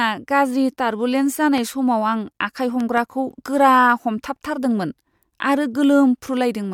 गाज्रि टारबुलेन्स जानाय समाव आं आखाइ हमग्राखौ गोरा हमथाबथारदोंमोन आरो गोलोमफ्रुलायदोंमोन।